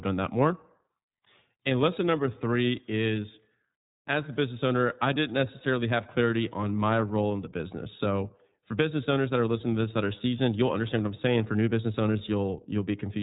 done that more. And lesson number three is as the business owner, I didn't necessarily have clarity on my role in the business. So for business owners that are listening to this that are seasoned, you'll understand what I'm saying. For new business owners, you'll you'll be confused